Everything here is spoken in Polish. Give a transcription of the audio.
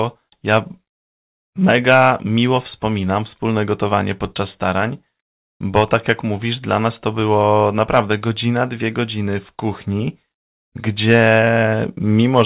ja mega miło wspominam wspólne gotowanie podczas starań, bo tak jak mówisz, dla nas to było naprawdę godzina, dwie godziny w kuchni, gdzie mimo,